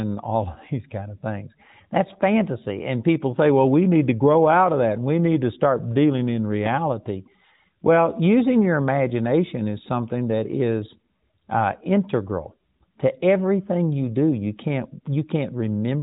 and all of these kind of things. That's fantasy. And people say, well, we need to grow out of that and we need to start dealing in reality. Well, using your imagination is something that is uh, integral to everything you do. You can't, you can't remember